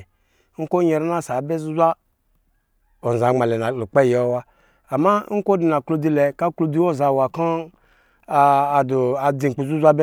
nkɔ ɔ nyɛ rina ɔsɔ abɛ zuzwa ɔn zan malɛ lukpɛ ayɛ wɔ wa ama nkɔ ɔdu laklo dzi lɛ kɔ aklodzi wɔ aza nwa kɔ adzi nkpi zuzwa bɛ